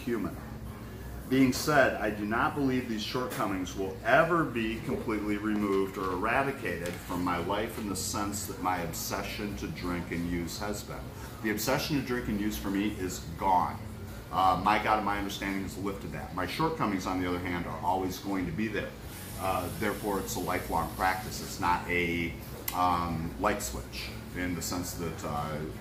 human. Being said, I do not believe these shortcomings will ever be completely removed or eradicated from my life in the sense that my obsession to drink and use has been. The obsession to drink and use for me is gone. Uh, my God, my understanding has lifted that. My shortcomings, on the other hand, are always going to be there. Uh, therefore, it's a lifelong practice. It's not a um, light switch in the sense that uh,